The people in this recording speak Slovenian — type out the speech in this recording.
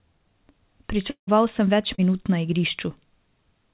Pričakoval sem več minut na igrišču.